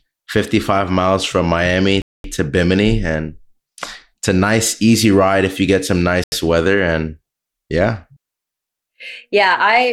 55 miles from miami to bimini and it's a nice easy ride if you get some nice weather and yeah yeah, I